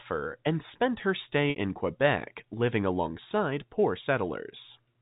offer and spent her stay in Quebec living alongside poor settlers.